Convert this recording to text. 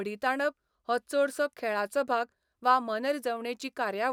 व्हडीं ताणप हो चडसो खेळाचो भाग वा मनरिजवणेची कार्यावळ